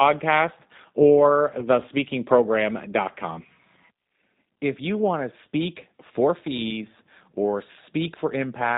podcast or the speakingprogram.com. If you want to speak for fees or speak for impact